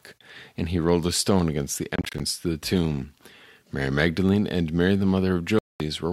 and he rolled a stone against the entrance to the tomb. Mary Magdalene and Mary the mother of Joses were